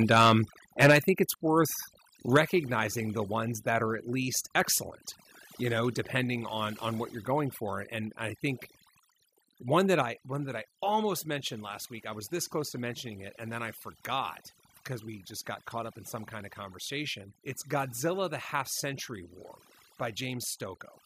um and I think it's worth recognizing the ones that are at least excellent, you know, depending on on what you're going for and, I think one that I one that I almost mentioned last week, I was this close to mentioning it and then I forgot because we just got caught up in some kind of conversation. It's Godzilla the Half Century War by James Stokoe.